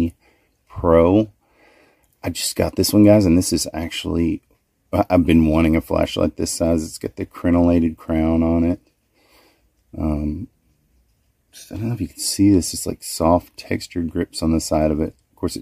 Pro. I just got this one, guys, and this is actually, I've been wanting a flashlight this size. It's got the crenellated crown on it. Um, I don't know if you can see this. It's like soft textured grips on the side of it. Of course, it